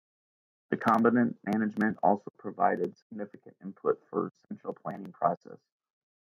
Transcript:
The "Kombinat" management also provided significant input for the central planning process.